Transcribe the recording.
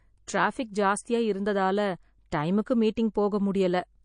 Traffic ஜாஸ்தியா இருந்ததால டைமுக்கு மீட்டிங் போக முடியல.